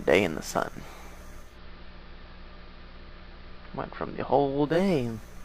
day in the sun. Went from the whole day,